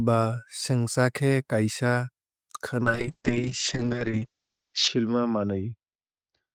ba sengsa khe kaisa khwnai tei sengari silma manwui.